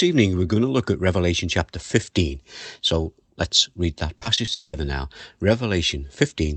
evening we're going to look at Revelation chapter 15. So let's read that passage together now. Revelation 15,